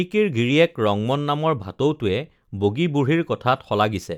ৰিণি‍কীৰ গিৰিয়েক ৰংমন নামৰ ভাটৌটোৱে বগী বুঢ়ীৰ কথাত শলাগিছে